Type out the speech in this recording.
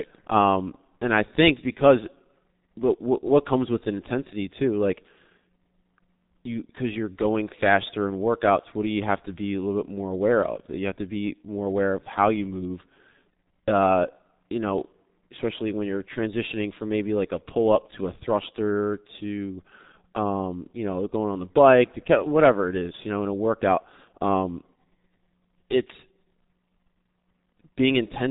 Um, and I think because but what comes with an intensity too like you because you're going faster in workouts what do you have to be a little bit more aware of you have to be more aware of how you move uh, you know especially when you're transitioning from maybe like a pull up to a thruster to um, you know going on the bike to whatever it is you know in a workout um, it's being intensity